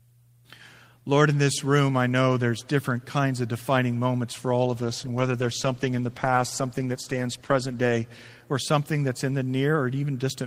Lord, in this room, I know there's different kinds of defining moments for all of us, and whether there's something in the past, something that stands present day, or something that's in the near or even distant